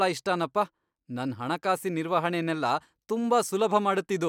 ಇಷ್ಟನಪ್ಪ, ನನ್ ಹಣಕಾಸಿನ್ ನಿರ್ವಹಣೆನೆಲ್ಲ ತುಂಬಾ ಸುಲಭ ಮಾಡತ್ತಿದು.